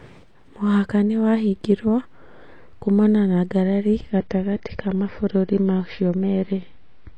Mũhaka nĩwahingirwo kumana na ngarari gatagatĩ ka mabũrũri macio merĩ